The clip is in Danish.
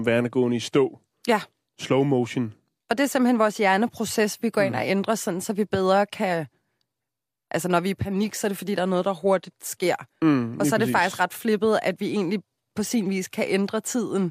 værende gående i stå. Ja. Slow motion. Og det er simpelthen vores hjerneproces, vi går ind mm. og ændrer sådan, så vi bedre kan... Altså, når vi er i panik, så er det, fordi der er noget, der hurtigt sker. Mm, og så er det præcis. faktisk ret flippet, at vi egentlig på sin vis kan ændre tiden,